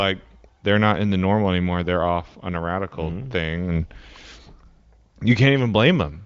like they're not in the normal anymore. They're off on a radical mm-hmm. thing, and you can't even blame them